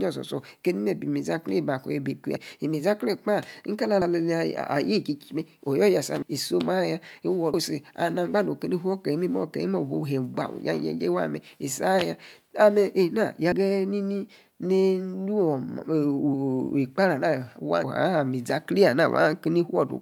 ososr-sor. kemer-bi-mi-zaki-ey bi kwia-zee. imi-zakley kpa. ikala-asa. ayie ejie-ejie mer. oyo-yor asa isom-aya. wodu okposi alah. gba okeni fua kieyi imimoh bu. kie gba. wi-ija-jie. waa. mer. isi aya tomeh. enah ya-geyi-ni-ende-oh. ekpari. anaya-waa-sta-sta. mi-za-kleyi ana wa, fudor.